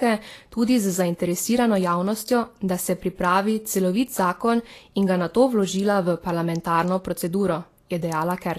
tudi z zainteresirano javnostjo, da se pripravi celovit zakon in ga nato vložila v parlamentarno proceduro, je dejala